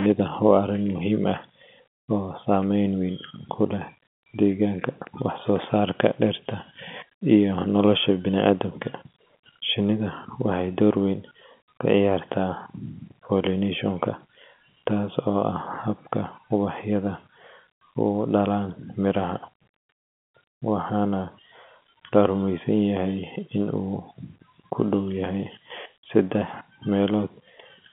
shinida waa arrin muhiim ah oo saameyn weyn ku leh deegaanka, wax soo saarka dhirta iyo nolosha bini’aadamka. Shinidu waxay door weyn ka ciyaartaa pollination-ka, taas oo ah habka ubaxyadu u dhalayaan miraha, waxaana la rumeysan yahay in ku dhowaad saddex meelood